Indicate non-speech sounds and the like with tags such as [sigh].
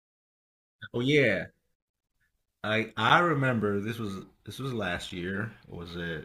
[laughs] oh yeah, I I remember this was this was last year. Was it